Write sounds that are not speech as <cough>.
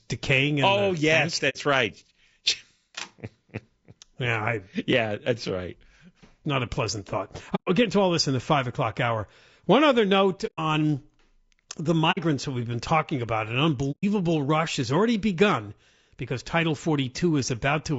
decaying. oh yes, tank. that's right. <laughs> yeah, I, yeah, that's right. Not a pleasant thought. All we'll get into all this in the five o'clock hour. One other note on the migrants that we've been talking about an unbelievable rush has already begun because Title 42 is about to